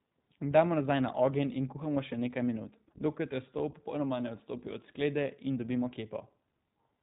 Damo nazaj na ogenj in kuhamo še nekaj minut, dokler testo popolnoma ne odstopi od sklede in dobimo kepo.